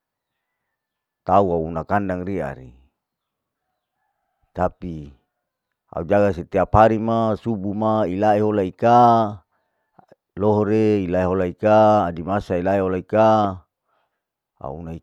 tauo una kandang riari, tapi au jaga setiap hari ma subuh ma ilahei ulai ikaa, lohore ilaholai ika, adi masa ulahe ulai ikaa, au unei